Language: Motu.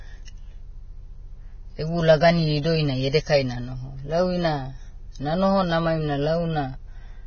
Egu lagani idoinai edekai nanoho. Lau ina, nanoho namaim na lau na,